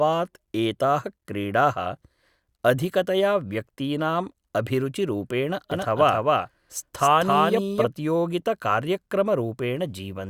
अभावात् एताः क्रीडाः अधिकतया व्यक्तीनाम् अभिरुचिरूपेण अथवा स्थानीयप्रतियोगितकार्यक्रमरूपेण जीवन्ति।